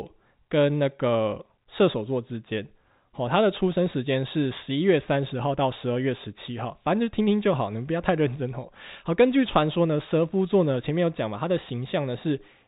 跟那个射手座之间。好，它的出生时间是十一月三十号到十二月十七号，反正就听听就好，你们不要太认真哦。好，根据传说呢，蛇夫座呢，前面有讲嘛，它的形象呢是。